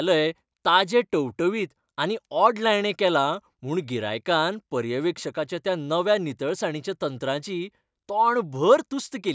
ताजें टवटवीत आनी ओडलायणें केलां म्हूण गिरायकान पर्यवेक्षकाच्या त्या नव्या नितळसाणीच्या तंत्राची तोंडभर तुस्त केली.